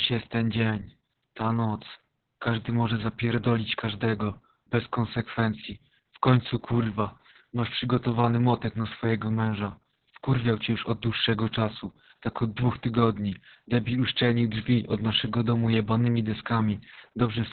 jest ten dzień, ta noc. Każdy może zapierdolić każdego, bez konsekwencji. W końcu kurwa, masz przygotowany motek na swojego męża. Wkurwiał cię już od dłuższego czasu, tak od dwóch tygodni. Debil uszczelnił drzwi od naszego domu jebanymi deskami. Dobrze